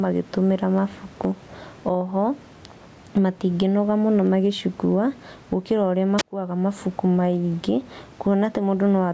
marahũthĩra mabuku. Oho matingĩnoga mũno magĩcikua gũkĩra ũrĩa makuaga mabuku maingĩ. Kuona mũndũ no